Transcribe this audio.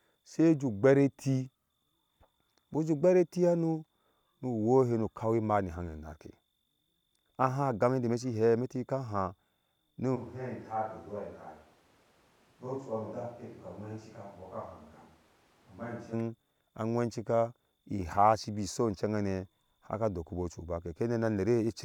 sai su abere ɛti nwoh su ju abere ɛti hano sujuwɔɔ hɛ nu kawii immah ni hangne inarkɛ a nha agam yadda imɛh shihɛ metti kaa nha nu hei ŋtarkɛzuwa ɛnai ɔchuhano da kɛkɛ tukaa abwɛ sha cika bɔka ka nhagam amma inchawhng a nwanchika ihaa shiba sho inchehng haka dolii bɔhɔchu ba kɛkɛ nɛnɛ aner